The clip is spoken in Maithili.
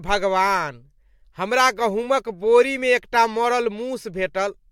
भगवान! हमरा गहुमक बोरीमे एकटा मरल मूस भेटल।